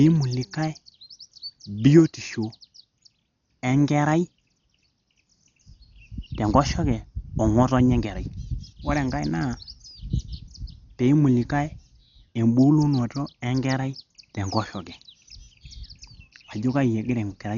piimulikay biotisho enkerai tenkoshoke oo ng'otonye enkerai ore enkay naa peimulikay embulunoto enkerai tenkoshoke ajo kaji egira enkerai